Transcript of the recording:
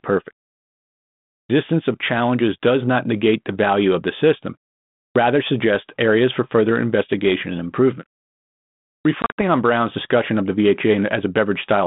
perfect. existence of challenges does not negate the value of the system, rather suggests areas for further investigation and improvement. reflecting on Brown's discussion of the VHA as a Beveridge style